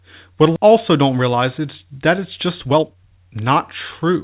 What a also don't realize is that it's just, well, not true.